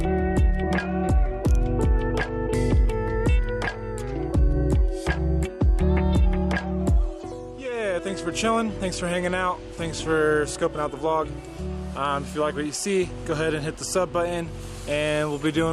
chilling. Thanks for hanging out. Thanks for scoping out the vlog. Um, if you like what you see, go ahead and hit the sub button and we'll be doing